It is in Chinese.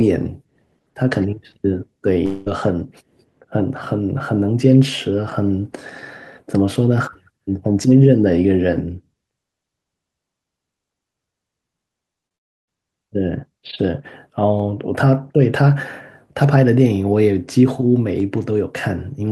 演，他肯定是对一个很、很、很、很能坚持，很怎么说呢，很很坚韧的一个人。是是，然后他对他他拍的电影，我也几乎每一部都有看，因为